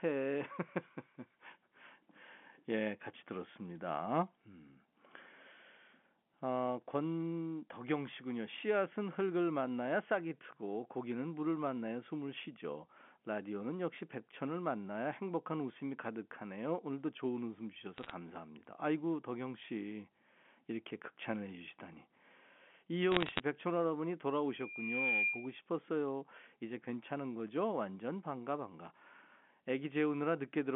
해. 예, 같이 들었습니다. 음. 어, 권덕영 씨군요. 씨앗은 흙을 만나야 싹이 트고 고기는 물을 만나야 숨을 쉬죠. 라디오는 역시 백천을 만나야 행복한 웃음이 가득하네요. 오늘도 좋은 웃음 주셔서 감사합니다. 아이고 덕영 씨 이렇게 극찬을 해주시다니. 이여운 씨, 백천 여러분이 돌아오셨군요. 보고 싶었어요. 이제 괜찮은 거죠? 완전 반가 반가. 애기 재우느라 늦게